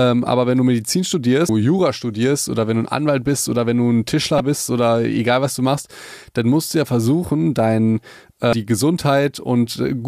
Ähm, aber wenn du Medizin studierst Jura studierst oder wenn du ein Anwalt bist oder wenn du ein Tischler bist oder egal was du machst, dann musst du ja versuchen, dein, äh, die Gesundheit und äh,